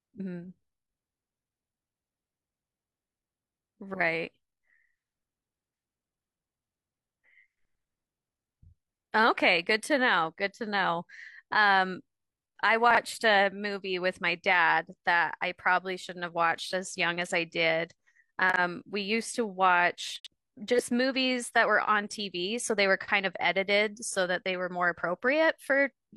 Mhm. Right. Okay, good to know. Good to know. Um, I watched a movie with my dad that I probably shouldn't have watched as young as I did. Um, we used to watch just movies that were on TV, so they were kind of edited so that they were more appropriate for